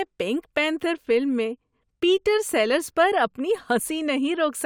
pink Panther film میں Peter Sellers پر اپنی ہنسی نہیں روک